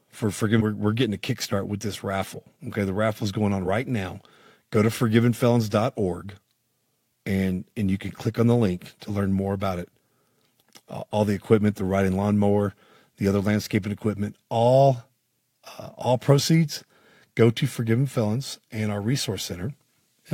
for forgiven We're, we're getting a kickstart with this raffle. Okay, the raffle is going on right now. Go to forgivenfelons.org and and you can click on the link to learn more about it. Uh, all the equipment, the riding lawnmower, the other landscaping equipment, all uh, all proceeds go to Forgiven Felons and our resource center.